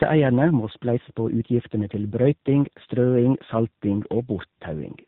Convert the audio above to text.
Hytteeierne må spleise på utgiftene til brøyting, strøing, salting og borttauing.